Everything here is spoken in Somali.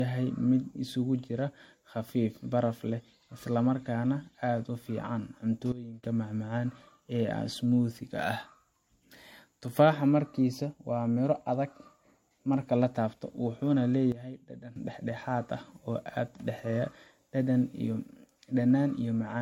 yahay mid isugu jira khafiif, baraf leh, isla markaana aad ugu fiican cuntooyinka macmacaanka ah ama smoothies ka ah Tufaaxa, markiisa, waa miro adag marka la taabto, wuxuuna leeyahay dhadhan dhexdhexaad ah oo u dhexeeya dhanaan iyo macaan,